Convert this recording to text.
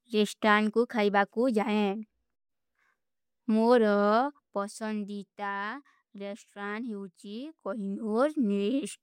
ରେଷ୍ଟ୍ରାନ କୋ ଖାଈବା କୋ ଜାଏଂ। ମୁରେ ପସଂଦୀତା ରେଷ୍ଟ୍ରାନ ହୈ ଉଚୀ କହିନୂର ନେ